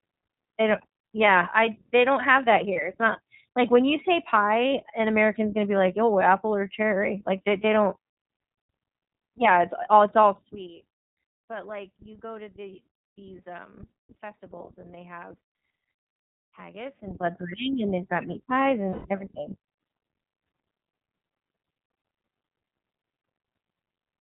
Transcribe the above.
they don't yeah, I they don't have that here. It's not like when you say pie, an American's gonna be like, "Oh, apple or cherry." Like they they don't yeah, it's all it's all sweet. But like you go to the these um festivals and they have haggis and blood pudding and they've got meat pies and everything.